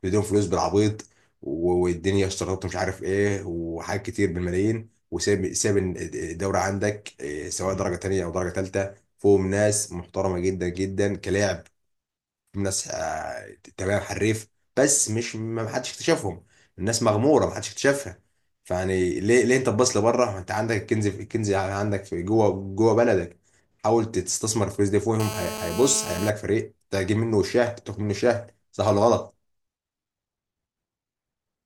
بتديهم فلوس بالعبيط و- والدنيا اشتراطات مش عارف ايه وحاجات كتير بالملايين وساب ساب الدورة عندك آه، سواء درجة تانية او درجة تالتة فوق ناس محترمة جدا جدا كلاعب الناس آه، تمام حريف بس مش ما حدش اكتشفهم الناس مغموره ما حدش اكتشفها فيعني ليه ليه انت تبص لبره ما انت عندك الكنز في الكنز عندك في جوه جوه بلدك حاول تستثمر الفلوس دي فيهم هي- هيبص هيعمل لك فريق تجيب منه شاه تاخد منه شاه صح ولا غلط